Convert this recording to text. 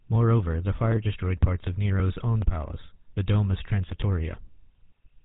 Moreover, the fire destroyed parts of Nero's own palace, the Domus Transitoria.